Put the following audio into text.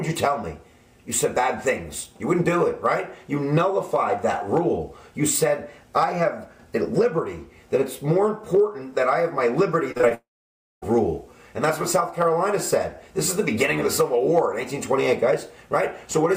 would you tell me? You said bad things. You wouldn't do it, right? You nullified that rule. You said, I have liberty, that it's more important that I have my liberty that I rule. And that's what South Carolina said. This is the beginning of the Civil War in 1828, guys, right? So what is